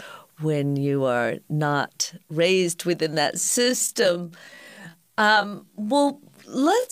when you are not raised within that system. Um, well, let's